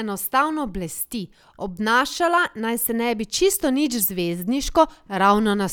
enostavno blesti, obnašala naj se ne bi čisto nič zvezdniško, ravno